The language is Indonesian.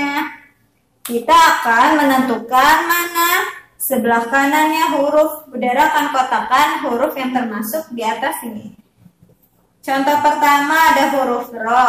Kita akan menentukan mana sebelah kanannya huruf. udara akan kotakan huruf yang termasuk di atas ini. Contoh pertama ada huruf ro.